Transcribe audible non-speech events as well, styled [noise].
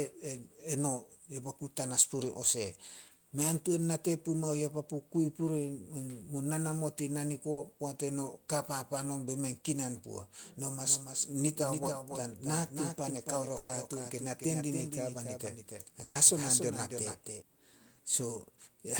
eno ya papu tanas purih hose. Mea tuan nate pumao ya papu kui puri [hesitation] mo nanamot in naniko. Poat eno ka papan on bei mei a kinan puo. [unintelligible] Enit haobot ta nah tin pan e kao ria katuun ke nate di nika bai nit e hasona no nit o nate. So, e